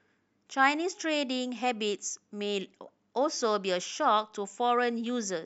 Chinese trading habits may also be a shock to foreign users